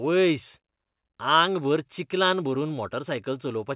आवयस, आंगभर चिकलान भरून मोटारसायकल चलोवपाची